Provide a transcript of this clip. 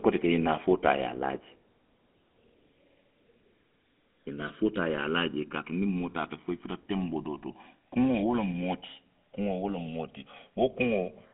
koteke i ye naafoo taa i ye a laa je. i ye naafoo taa i ye a laa jee kaati niŋ moo taata fo i futata tenboo doo to, kuŋo wo loŋ moo ti. Kuŋo wo loŋ moo ti. Wo kuŋo,